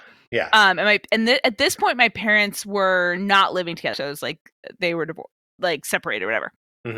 Yeah. Um. And my and th- at this point, my parents were not living together, so it was like they were divorced, like separated, or whatever.